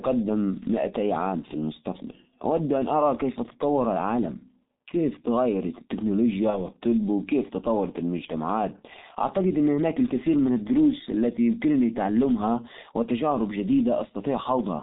كان عند الخيار أفضل أروح للمستقبل مائتين عام السبب إني أحب أكتشف التطورات العلمية الجديدة اللي بتصير لأن العلم دائما في تتطورأما إذا رحت للوراء يكون فيه تحديات وصعوبات مثل قله المعلومات أو عدم